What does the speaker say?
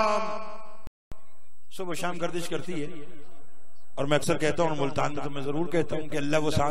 सलाम सुबह शाम गर्दिश करती है और मैं अक्सर कहता हूँ मुल्तान में तो मैं ज़रूर कहता हूँ कि अल्लाह वो सांस